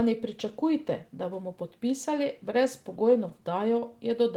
A ne pričakujte, da bomo podpisali brezpogojno vdajo, je